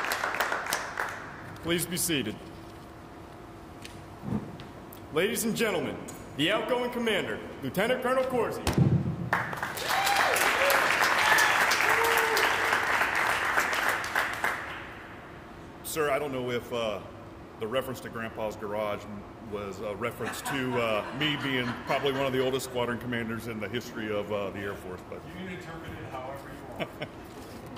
Please be seated. Ladies and gentlemen, the outgoing commander, Lieutenant Colonel Corsi. Sir, I don't know if uh, the reference to Grandpa's Garage was a reference to uh, me being probably one of the oldest squadron commanders in the history of uh, the Air Force. But you can interpret it however you want.